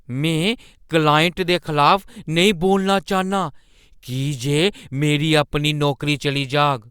में क्लाइंट दे खलाफ नेईं बोलना चाह्न्नां की जे मेरी अपनी नौकरी चली जाह्‌ग।